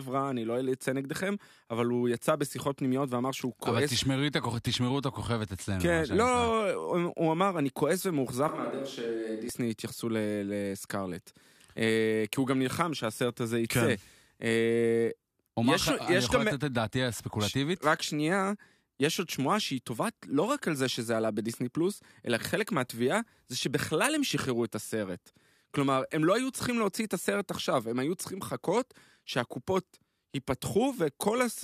החברה, אני לא אצא נגדכם, אבל הוא יצא בשיחות פנימיות ואמר שהוא כועס. אבל תשמרו את, הכוכ... תשמרו את הכוכבת אצלנו. כן, לא, הוא, הוא אמר, אני כועס ומאוכזב מהדרך שדיסני התייחסו ל... לסקארלט. אה, כי הוא גם נלחם שהסרט הזה יצא. כן. אה, אומר לך, אני יכול לתת את דעתי הספקולטיבית? ש... רק שנייה. יש עוד שמועה שהיא טובה לא רק על זה שזה עלה בדיסני פלוס, אלא חלק מהתביעה זה שבכלל הם שחררו את הסרט. כלומר, הם לא היו צריכים להוציא את הסרט עכשיו, הם היו צריכים לחכות שהקופות ייפתחו וכל